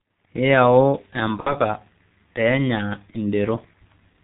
iyau empaka peenya idero